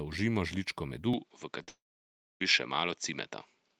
zaužijmo žličko medu, v katero še malo cimeta.